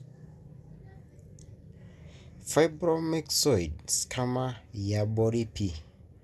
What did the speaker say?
fibromyxoid sarcoma yiabori pii